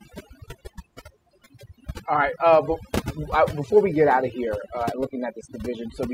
All right, uh, but uh, before we get out of here, uh, looking at this division, so